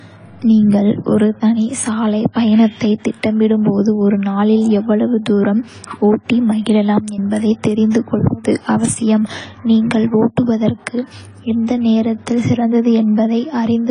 நீங்கள் ஒரு தனி சாலைப் பயணத்தைத் திட்டமிடும்போது, ​​ஒரு நாளில் எவ்வளவு தூரம் ஓட்டி மகிழலாம் என்பதைத் தெரிந்துகொள்வது அவசியம். நீங்கள் ஓட்டுவதற்கு எந்த நேரத்தில் சிறந்தது என்பதை அறிந்து